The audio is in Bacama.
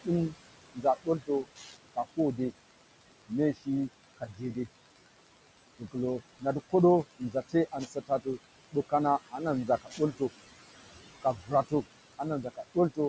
dɨm ma doltə ka hyode meshi ka jede gəkɨlə nadɨ kədə uzate anəsatati ɓə kana ana nza ka ɗəltə ka vratə ana nza ka ɗəaltə